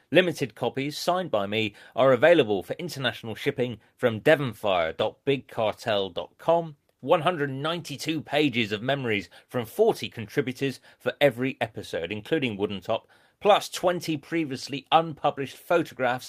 Limited copies, signed by me, are available for international shipping from devonfire.bigcartel.com. 192 pages of memories from 40 contributors for every episode, including Woodentop plus 20 previously unpublished photographs,